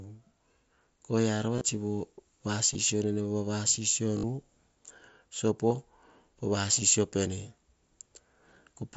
oyia rova o tsi vasisio nene vasisio nu. Po vasisio pene